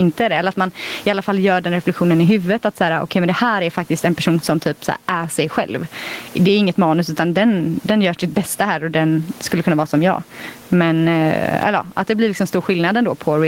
inte är det. Eller att man i alla fall gör den reflektionen i huvudet att så här, okej okay, men det här är faktiskt en person som typ så är sig själv. Det är inget manus utan den, den gör sitt bästa här och den skulle kunna vara som jag. Men, eh, eller att det blir liksom stor skillnad ändå på